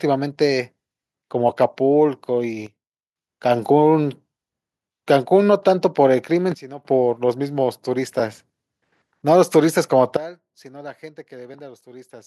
últimamente como Acapulco y Cancún, Cancún no tanto por el crimen, sino por los mismos turistas. No los turistas como tal, sino la gente que le vende a los turistas.